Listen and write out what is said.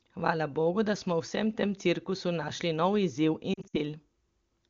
Hvala bogu, da smo v vsem tem cirkusu našli nov izziv in cilj!